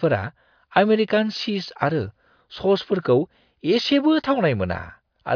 American चीज आरो स'सफोरखौ इसेबो थावनाय मोना